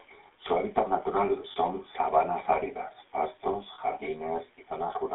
Su hábitat natural son sabanas áridas, pastos, jardines y zonas